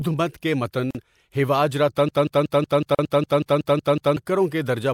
مت کے متن ہیواجرا تنتر چکروں کے درجہ